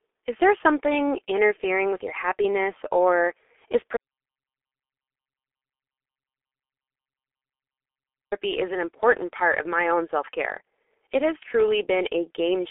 Is there something interfering with your happiness or is therapy is an important part of my own self care. It has truly been a game